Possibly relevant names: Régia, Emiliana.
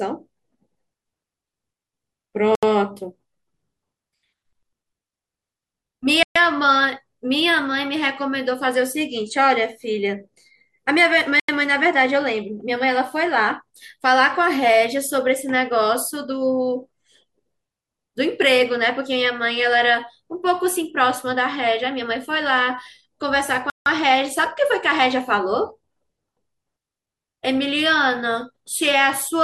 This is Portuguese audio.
Pronto. Minha mãe, minha mãe me recomendou fazer o seguinte: olha, filha. A minha, ve- minha mãe, na verdade, eu lembro. Minha mãe, ela foi lá falar com a Régia sobre esse negócio do do emprego, né? Porque minha mãe, ela era um pouco assim próxima da Régia. A minha mãe foi lá conversar com a Régia. Sabe o que foi que a Régia falou? Emiliana, se é a sua